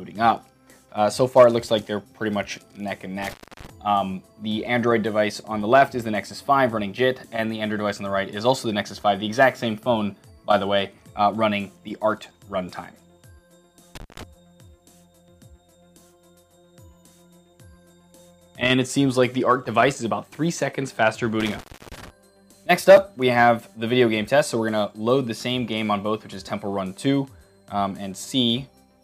booting up. Uh, so far, it looks like they're pretty much neck and neck. Um, the Android device on the left is the Nexus 5 running JIT, and the Android device on the right is also the Nexus 5, the exact same phone, by the way, uh, running the ART runtime. And it seems like the ART device is about three seconds faster booting Next up, we have the video game test. So we're gonna load the same game on both, which is Temple Run 2, um, and see